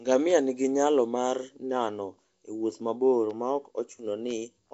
Ngamia nigi nyalo mar nano e wuoth mabor maok ochuno ni